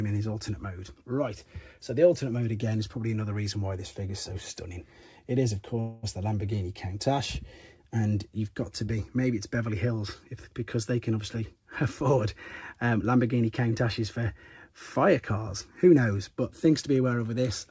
him in his alternate mode. Right, so the alternate mode again is probably another reason why this figure is so stunning. It is, of course, the Lamborghini Countach and you've got to be maybe it's beverly hills if, because they can obviously afford um, lamborghini countach's for fire cars who knows but things to be aware of with this